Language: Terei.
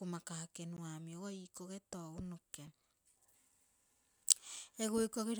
kukumaka eku mua omi iko tounoke. egu iko